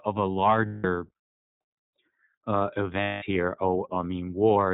of a larger uh, event here. Oh, I mean, war